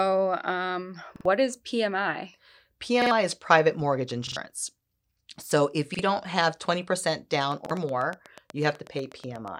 um, what is PMI? PMI is private mortgage insurance. So, if you don't have 20% down or more, you have to pay PMI.